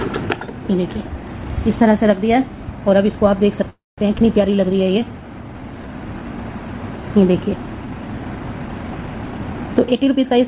पीने इस तरह से रख दिया है और अब इसको आप देख सकते हैं कितनी प्यारी लग रही है ये ये देखिए तो एट्टी रुपीज़ का ये